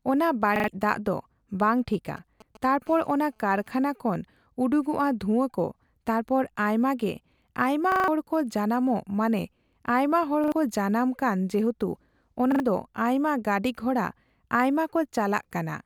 ᱚᱱᱟ ᱵᱟᱹᱲᱤᱡ ᱫᱟᱜ ᱫᱚ ᱵᱟᱝ ᱴᱷᱤᱠᱟ᱾ ᱛᱟᱨᱯᱚᱨ ᱚᱱᱟ ᱠᱟᱨᱠᱷᱟᱱᱟ ᱠᱷᱚᱱ ᱩᱰᱩᱠᱚᱜᱼᱟ ᱫᱷᱩᱣᱟᱹ ᱠᱚ ᱛᱟᱨᱯᱚᱨ ᱟᱭᱢᱟ ᱜᱮ ᱟᱭᱢᱟ ᱦᱚᱲᱠᱚ ᱡᱟᱱᱟᱢᱜ ᱢᱟᱱᱮ ᱟᱭᱢᱟ ᱦᱚᱲ ᱠᱚ ᱡᱟᱱᱟᱢ ᱠᱟᱱ ᱡᱮᱦᱮᱛᱩ ᱚᱱᱟ ᱫᱚ ᱟᱭᱢᱟ ᱜᱟᱹᱰᱤ ᱜᱷᱚᱬᱟ ᱟᱭᱢᱟ ᱠᱚ ᱪᱟᱞᱟᱜ ᱠᱟᱱᱟ᱾